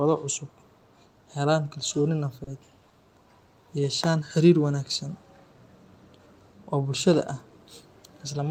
cusub, helaan kalsooni nafeed, yeeshaan xiriir wanaagsan oo bulshada ah,